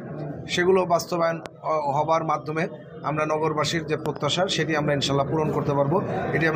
সেগুলো বাস্তবায়ন হবার মাধ্যমে আমরা নগরবাসীর যে প্রত্যাশা সেটি আমরা ইনশাল্লাহ পূরণ করতে পারবো এটি